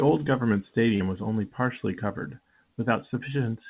old Government Stadium was only partially covered, without sufficient